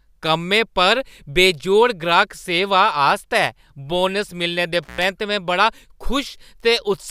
कम्मै पर बेजोड़ गाह्क सेवा आस्तै बोनस मिलने दे परैंत्त में बड़ा खुश ते